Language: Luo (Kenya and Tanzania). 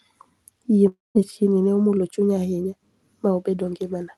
Yie jachieni ni e omulo chuniya ahiniya , ma obedo nigimania.